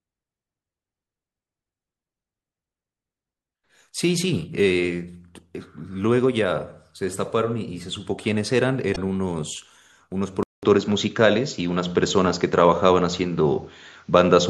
Sí, sí. eh, eh, luego ya se destaparon y, y se supo quiénes eran. Eran unos, unos productores musicales y unas personas que trabajaban haciendo bandas